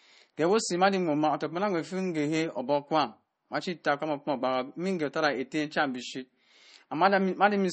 kewusi madinwop mah otokk kpenang kpen fingeh obok kwam mah chi etah kwum okwo ogbaha nge otera etem cham bishep amada